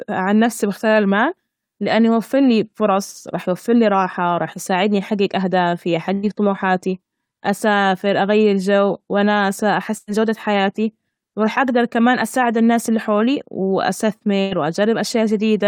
عن نفسي بأختار المال، لأن يوفر لي فرص راح يوفر لي راحة، راح يساعدني، أحجج أهدافي أحجج طموحاتي، أسافر، أغير جو، وناسة، أحسن جودة حياتي، وراح أجدر كمان أساعد الناس اللي حولي، وأستثمر، وأجرب أشياء جديدة،